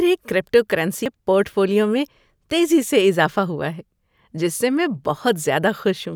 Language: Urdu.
کریپٹوکرنسی پورٹ فولیو میں تیزی سے اضافہ ہوا ہے جس سے میں بہت زیادہ خوش ہوں۔